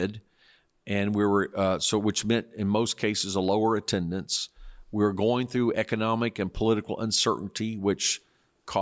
and we were uh, so which meant in most cases a lower attendance. We were going through economic and political uncertainty, which